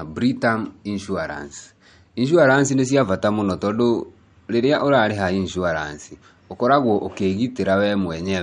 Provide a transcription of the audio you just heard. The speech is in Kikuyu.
Britam Insurance , Insurance nĩ cia bata mũno tondũ rĩrĩa ũrarĩha insurance ũkoragwo ũkĩgitĩra we mwenyewe